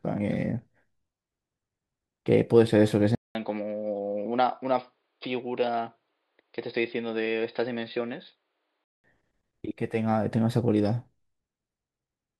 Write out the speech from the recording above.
plan, que, que puede ser eso, que es en plan como una, una figura que te estoy diciendo de estas dimensiones y que tenga, tenga esa cualidad,